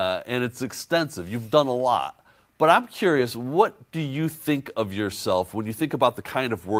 uh, and it's extensive. You've done a lot. But I'm curious, what do you think of yourself when you think about the kind of work